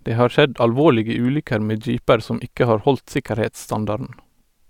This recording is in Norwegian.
Det har skjedd alvorlige ulykker med jeeper som ikke har holdt sikkerhetsstandarden.